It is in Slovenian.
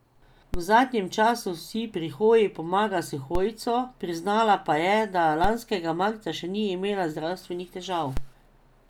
V zadnjem času si pri hoji pomaga s hojco, priznala pa je, da lanskega marca še ni imela zdravstvenih težav.